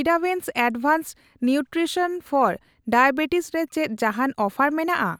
ᱣᱤᱰᱟᱣᱮᱱᱥ advanced nutrition for diabetes ᱨᱮ ᱪᱮᱫ ᱡᱟᱦᱟᱸᱱ ᱚᱯᱷᱟᱨ ᱢᱮᱱᱟᱜᱼᱟ ?